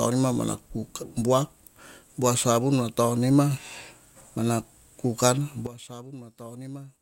toanima mona buak, bua savun mona toanima mona kukana, bua savun mona toanima